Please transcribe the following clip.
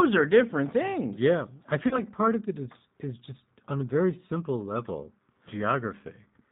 like, are different things. Yeah, I feel like part of it is is just on a very simple level geography,